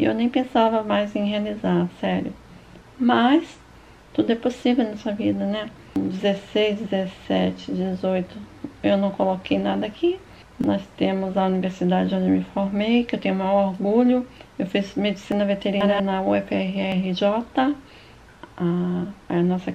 eu nem pensava mais em realizar, sério. Mas tudo é possível nessa vida, né? 16, 17, 18, eu não coloquei nada aqui. Nós temos a universidade onde eu me formei, que eu tenho o maior orgulho. Eu fiz medicina veterinária na UFRJ, a, a nossa